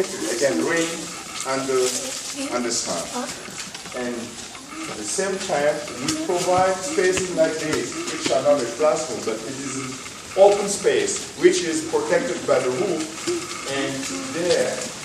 it against rain and the, and the sun. And at the same time, we provide spaces like this, which are not a classroom, but it is an open space, which is protected by the roof. And there, the